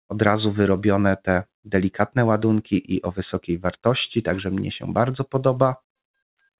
od razu wyrobione te delikatne ładunki i o wysokiej wartości, także mnie się bardzo podoba.